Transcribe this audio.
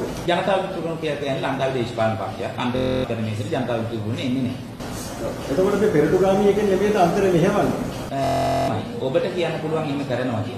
ජනතා විමුක්ති පෙරමුණ කියන්නේ ලංකාවේ දේශපාලන පක්ෂයක්. අන්තරේ කරන මේසෙට ජනතා විමුක්ති පෙරමුණ එන්නේ නැහැ. එතකොට මේ පෙරටුගාමී එකෙන් නෙමෙයිද අන්තරේ මෙහෙවන්නේ? මෙහෙමයි. ඔබට කියන්න පුළුවන් එහෙම කරනවා